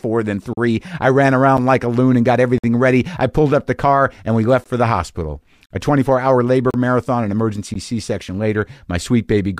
four, then three. I ran around like a loon and got everything ready. I pulled up the car, and we left for the hospital. A 24 hour labor marathon and emergency C section later, my sweet baby